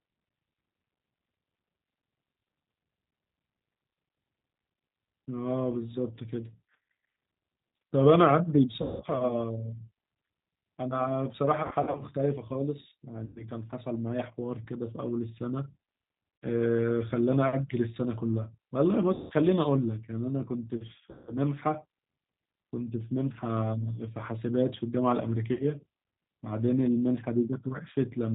اه بالظبط كده طب انا عندي بصراحة أنا بصراحة حالة مختلفة خالص يعني كان حصل معايا حوار كده في أول السنة آه، خلاني أجل السنة كلها والله بص خليني أقول لك يعني أنا كنت في منحة كنت في منحة في حاسبات في الجامعة الأمريكية بعدين المنحة دي جت وقفت